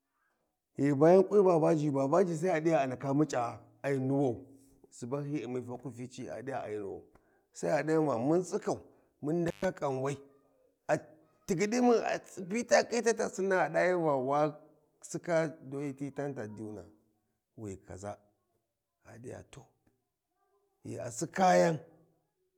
ghi bayan kwi Babaji sai Babaji a ɗi va a ndaka muca a ai nuwau suban hyi Ummi Baku fici a ɗi ai nuwau, sai a ɗayan va mun tsikau mun ndaka ƙan wai, a tighiɗmun a biti a ƙ- ƙ- ƙe te ta sinni a ɗaya va wa slka doye ti tani ta diyuna we kaʒa a ɗiya to, ghia a sikayan